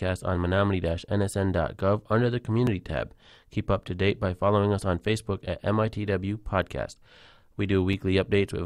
on menominee-nsn.gov under the Community tab. Keep up to date by following us on Facebook at MITW Podcast. We do weekly updates with